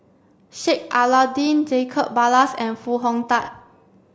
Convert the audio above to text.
Sheik Alau'ddin Jacob Ballas and Foo Hong Tatt